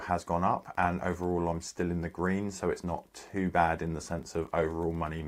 has gone up, and overall I'm still in the green, so it's not too bad in the sense of overall money